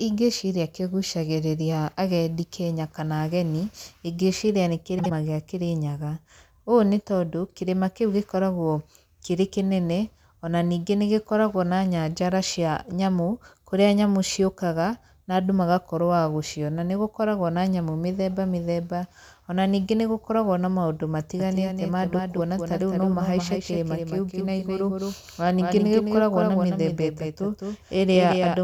ingĩciria kĩgucagĩrĩria agendi Kenya kana ageni, ingĩciria nĩ kĩrĩma gĩa Kĩrĩnyaga. Ũũ nĩ tondũ, kĩrĩma kĩu gĩkoragwo kĩrĩ kĩnene ona ningĩ nĩ gĩkoragwo na nyanjara cia nyamũ, kũrĩa nyamũ ciũkaga, na andũ magakorwo a gũciona. Nĩ gũkoragwo na nyamũ mĩthemba mĩthemba, ona ningĩ nĩ gũkorwo na maũndũ matiganĩte ma andũ kuona, ta rĩu no mahaice kĩrĩma kĩu ngina igũrũ. Ona ningĩ nĩ gĩkoragwo na mĩthemba ĩtatũ, ĩrĩa andũ